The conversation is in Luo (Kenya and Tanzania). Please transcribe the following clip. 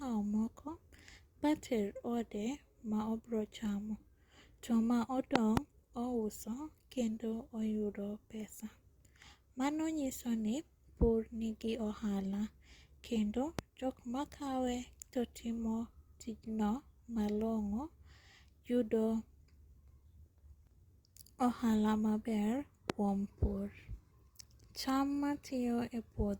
kao moko bater ode maobiro chamo, to ma odong' ouso kendo oyudo pesa. Mano nyisoni pur nigi ohala, kendo jokma kawe totimo tijno malong'o yudo ohala maber kuom pur. Cham matiyo e puotho